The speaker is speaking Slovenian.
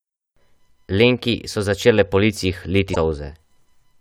Lenki so začele po licih liti solze.